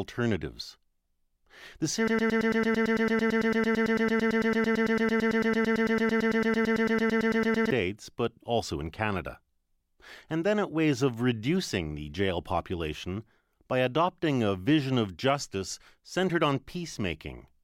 Alternatives. The series States, but also in Canada, and then at ways of reducing the jail population by adopting a vision of justice centered on peacemaking